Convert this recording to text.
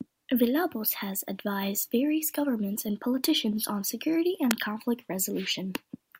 Villalobos has advised various governments and politicians on security and conflict resolution.